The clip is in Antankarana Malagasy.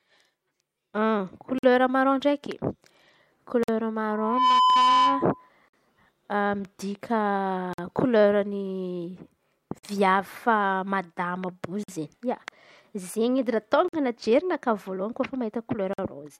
Kolera maraon ndraiky. Kolera maraon aminakà midika kolera ny viavy efa madama bozakia zay edy no ataon̈y jerinakà voalohan̈y kofa mahita kolera rôzy